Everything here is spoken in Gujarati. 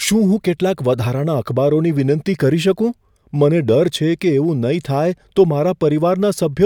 શું હું કેટલાક વધારાના અખબારોની વિનંતી કરી શકું? મને ડર છે કે એવું નહીં થાય તો મારા પરિવારના સભ્યો